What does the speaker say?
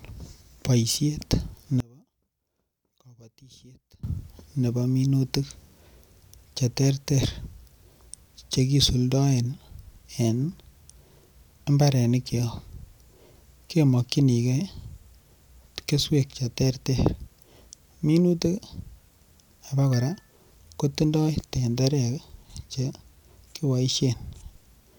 boisiet nebo kabatisiet nebo minutik Che terter Che kisuldaen en mbarenikyok kemokyinige keswek Che terter minutik abakora kotindoi tenderek Che kiboisien